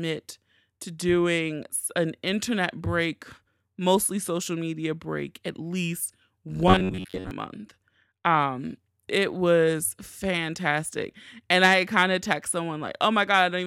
commit to doing an internet break, mostly social media break, at least one week in a month. Um, it was fantastic. And I kind of text someone like, oh my God, I don't